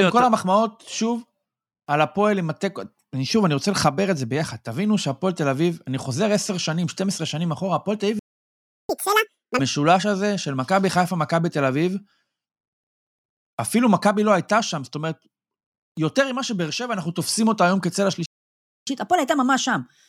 להיות... עם כל המחמאות, שוב, על הפועל עם התיקו, אני שוב, אני רוצה לחבר את זה ביחד. תבינו שהפועל תל אביב, אני חוזר 10 שנים, 12 שנים אחורה, הפועל תל אביב היא צלע במשולש הזה של מכבי חיפה, מכבי תל אביב. אפילו מכבי לא הייתה שם, זאת אומרת, יותר ממה שבאר שבע אנחנו תופסים אותה היום כצלע שלישית, הפועל הייתה ממש שם.